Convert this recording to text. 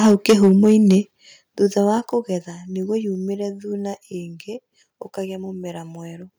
hau kïhumoinĩ thutha wa kũgetha nĩguo yumïrie thuna ingĩ, ũkagĩa mũmera mwerũ